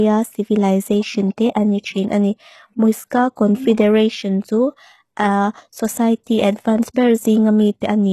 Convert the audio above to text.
civilization te ani trin ani. Muiska confederation tu, society advance persi nga mi te ani